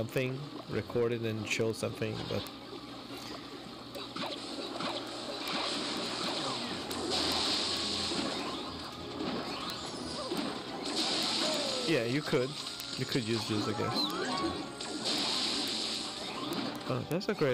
something, record it and show something, but Yeah, you could. You could use this, I guess. Oh, that's a great